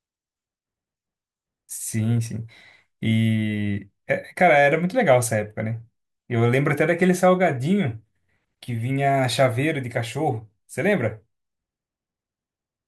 sim, sim. E, é, cara, era muito legal essa época, né? Eu lembro até daquele salgadinho que vinha chaveiro de cachorro. Você lembra?